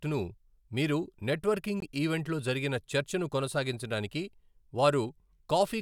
మీరు నెట్వర్కింగ్ ఈవెంట్లో జరిగిన చర్చను కొనసాగించడానికి వారు కాఫీ